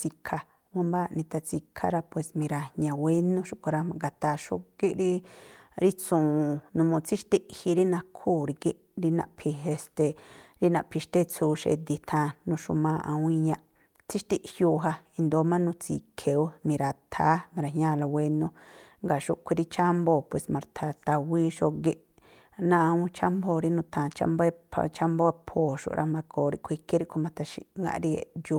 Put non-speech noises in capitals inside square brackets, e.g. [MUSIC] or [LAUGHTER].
ma̱tha̱tsi̱kha̱. Wámbáa̱ꞌ nithatsikhá rá, pues mi̱ra̱jña̱ wénú xúꞌkhui̱ rá, ma̱ꞌgataa xógíꞌ rí rí tsu̱wu̱u̱n, numuu tsíxtiꞌji rí nakhúu̱ rígíꞌ, rí naꞌphi̱ este, rí naꞌphi̱ xtétsuu xedi̱ tháa̱n, nuxu̱maa̱ꞌ awúún iñáꞌ, tsíxtiꞌjiuu ja, i̱ndóó má nutsi̱khe̱ ú, mi̱ra̱tháá, mi̱ra̱jñáa̱la wénú, jngáa̱ xúꞌkhui̱ rí chámbóo̱, pues ma̱tha̱rtawíí xógíꞌ. Náa̱ꞌ awúún chámbóo̱ rí nu̱tha̱a [UNINTELLIGIBLE] chambá a̱pho̱o̱ ma̱goo ríꞌkhui̱ ikhí ríꞌkhui̱ ma̱tha̱xi̱ꞌŋáꞌ rí eꞌdxuu̱.